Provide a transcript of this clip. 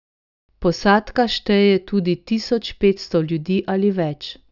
Posadka šteje tudi tisoč petsto ljudi ali več.